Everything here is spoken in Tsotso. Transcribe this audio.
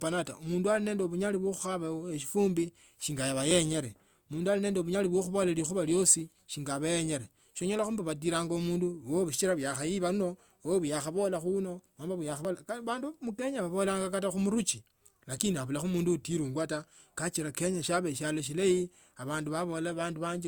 bakhupanga ta. Umundu ale nende bunyala bwa khukhaba shifundi shinga yeba yaenyere mundu ali nendu bunyali bwa khukhola nende khubola ukhuwa iyosi shinga yakhaba neyengele sonyola batila mundu sichila yakhaiba ano ta oli yakhabolakho uno nomba yakhabola uno bandu mkenya babola kata mumuruchi lakini abulakho mundu atilwanga taa kachila kenya shiaba shialo shilayi abandu babola banji